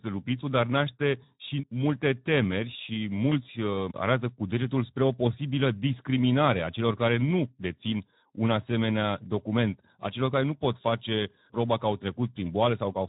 Lupițu, dar naște și multe temeri și mulți uh, arată cu degetul spre o posibilă discriminare a celor care nu dețin un asemenea document, a celor care nu pot face proba că au trecut prin boală sau că au